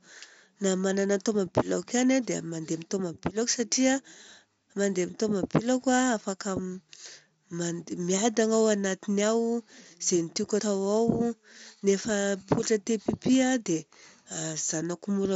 na manana tomobiliko ihany aho dia mandeha amin'ny tomobiliko satria mandeha amin'ny tomobiliko aho afaka miadagna aho agnatiny ao. Zegny tiako atao ao rehefa poritra tia hipipy aho dia ajanonako